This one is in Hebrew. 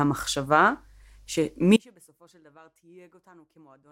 מהמחשבה שמי